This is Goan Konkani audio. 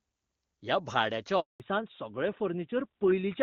ह्या भाड्याच्या ऑफिसांत सगळें फर्निचर पयलींच्यानच आसा मरे!